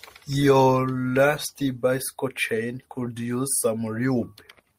Your rusty bicycle chain could use some lube.